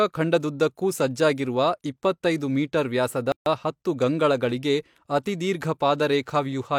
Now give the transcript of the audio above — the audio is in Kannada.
ಖಂಡದುದ್ದಕ್ಕೂ ಸಜ್ಜಾಗಿರುವ ಇಪ್ಪತ್ತೈದು ಮೀಟರ್ ವ್ಯಾಸದ ಹತ್ತು ಗಂಗಳಗಳಿಗೆ ಅತಿದೀರ್ಘಪಾದರೇಖಾವ್ಯೂಹ